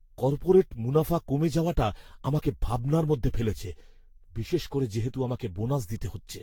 Corporate মুনাফা কমে যাওয়াটা আমাকে ভাবনার মধ্যে ফেলেছে, বিশেষ করে যেহেতু আমাকে বোনাস দিতে হচ্ছে।